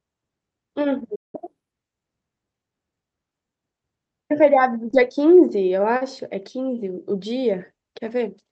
Uhum. É feriado do dia 15 eu acho. É 15 o o dia? Quer ver?